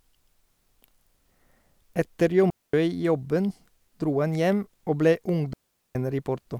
Etter Jomfruøy-jobben dro han hjem og ble ungdomstrener i Porto.